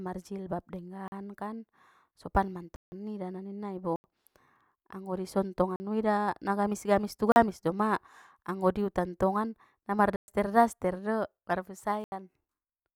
marjilbab denggan kan, sopan mantongan nida na ninna bo, anggo dison tongan uida, nagamis gamis tu gamis doma, anggo di uta tongan, namar daster daster do mar busayan.